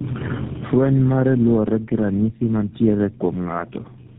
Fweny mare luwore gi ranyisi mantiere kuom ng'ato .